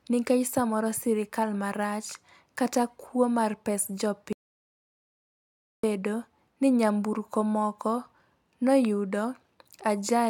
Nikech samoro sirikal marach kata kuo mar pes jopiny. bedo ni nyamburko moko ne oyudo ajali